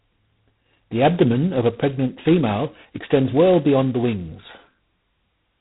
The abdomen of a pregnant female extends well beyond the wings.